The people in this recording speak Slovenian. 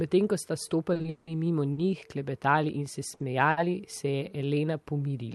Medtem ko sta stopali mimo njih, klepetali in se smejali, se je Elena pomirila.